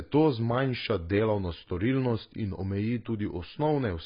to zmanjša delovno storilnost in omeji tudi osnovne